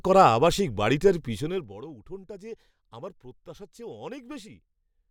করা আবাসিক বাড়িটার পিছনের বড় উঠোনটা যে আমার প্রত্যাশার চেয়েও অনেক বেশি!